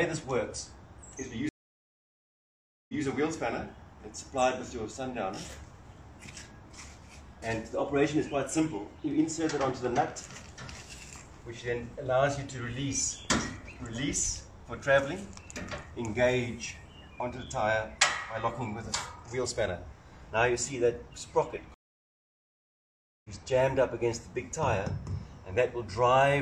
this works is we use a wheel spanner that's supplied with your Sundowner and the operation is quite simple. You insert it onto the nut which then allows you to release, release for traveling, engage onto the tyre by locking with a wheel spanner. Now you see that sprocket is jammed up against the big tyre and that will drive